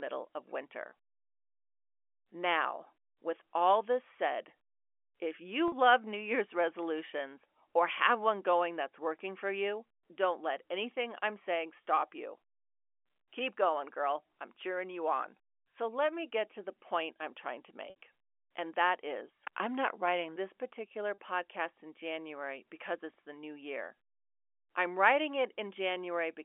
middle of winter. Now, with all this said, if you love New Year's resolutions or have one going that's working for you, don't let anything I'm saying stop you. Keep going, girl. I'm cheering you on. So let me get to the point I'm trying to make. And that is, I'm not writing this particular podcast in January because it's the new year. I'm writing it in January